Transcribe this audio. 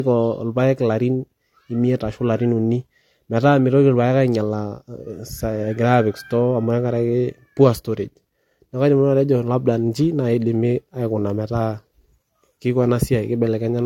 elarin miet ashu elarin tomon neeku mitoki irpaek ainyiala tenkaraki poor storage neeku kajo Nanu eji edimi aikuna metaa kibelekenya ena